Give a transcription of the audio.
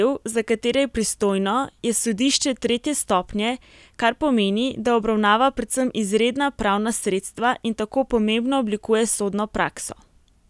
za katere je pristojno, je sodišče tretje stopnje, kar pomeni, da obravnava predvsem izredna pravna sredstva in tako pomembno oblikuje sodno prakso.